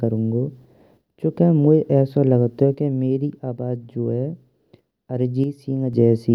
करुंगो चूंके मौयै ऐसो लागतुए। मेरी आवाज जो है अरिजीत सिंह जैसी